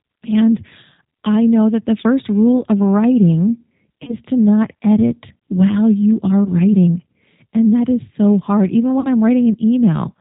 and I know that the first rule of writing is to not edit while you are writing. And that is so hard. Even when I'm writing an email,